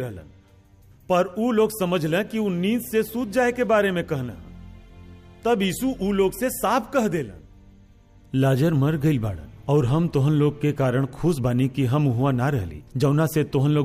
रहलन पर उ लोग समझ समझला कि उ नींद से सूत जाए के बारे में कहना तब ईसु उ लोग से साफ कह देलन लाजर मर गई बाड़न और हम तोहन लोग के कारण खुश बानी कि हम हुआ ना रहली जौना से तोहन लोग